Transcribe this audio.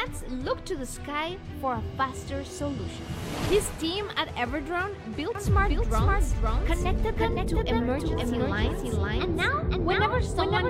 Mats looked to the sky for a faster solution. His team at Everdrone built smart drones, connected them to emergency lines, and now whenever someone